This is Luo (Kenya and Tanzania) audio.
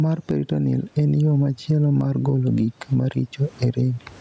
mar 'peritoneal' en yoo machielo mar golo gik maricho e rembi.